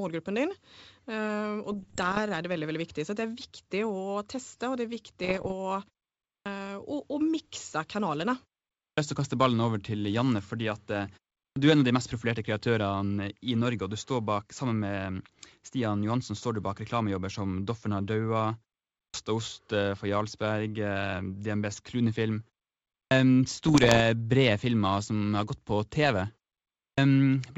målgruppen din. Eh, og der er det veldig, veldig viktig. Så det er viktig å teste, og det er viktig å, eh, å, å mikse kanalene. jeg lyst til å kaste ballen over til Janne, fordi at du er en av de mest profilerte kreatørene i Norge, og du står bak, sammen med mm, Stian Johansen står du bak reklamejobber som Doffen har daua, Ost og ost eh, for Jarlsberg, eh, DNBs klunefilm. Um, store, brede filmer som har gått på TV. Um,